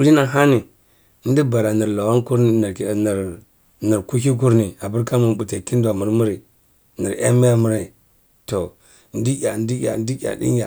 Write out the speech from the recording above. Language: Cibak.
kidini-ahani ndi bara nir lanankur-ni nir nir kuhikur ni apir kayar puti kindom murri nir emirar murri, tohndya ndya ndya ndya